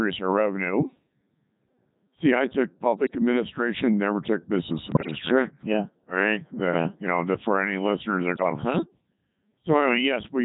increase our revenue. See, I took public administration, never took business administration. Sure. Yeah. All right. Uh, yeah. You know, for any listeners are going, huh? So, anyway, yes, we